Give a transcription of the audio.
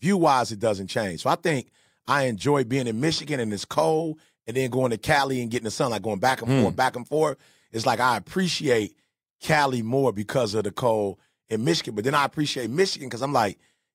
view wise it doesn't change. So I think I enjoy being in Michigan and it's cold, and then going to Cali and getting the sun, like going back and mm. forth, hmm. back and forth. It's like I appreciate Cali more because of the cold in Michigan. But then I appreciate Michigan because I'm like,